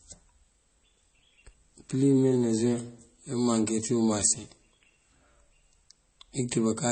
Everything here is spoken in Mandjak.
pëlí umee ne zúuwe umankir dí umarësa. Rek bakáat